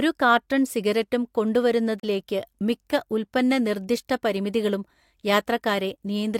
ഒരു കാർട്ടൺ സിഗരറ്റും കൊണ്ടുവരുന്നതിലേക്ക് മിക്ക ഉൽപ്പന്നനിർദ്ദിഷ്ട പരിമിതികളും യാത്രക്കാരെ നിയന്ത്രിക്കുന്നു.